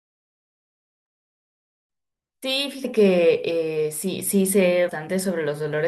Sí, fíjate que eh, sí, sí sé bastante sobre los dolores